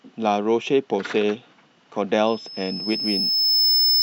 La Roche Porsay Kordel's and Ridwind